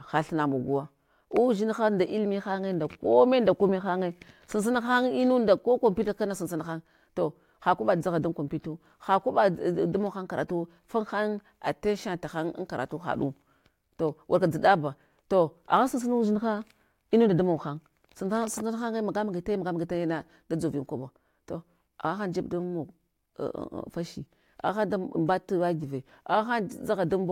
ha thina moguwa udzinha nda ilmi hanye, sunsunahan inunda ko computer kana sunsuma han, to hakwaɓa dzagha dan compitau, ha kwaɓa nd, da damog han karutuwo, fin han attention nata han an karaty, haɗu to warka dziɗa ba, to agha sunsuna udzinha thinunda damoghan, sunash, sunsuna hanye maga magai laya maga magai na dadzovi kwaɓa to agha han jeb dan mog fashi aghahan da mbatuwakive, aghahan dzagha dan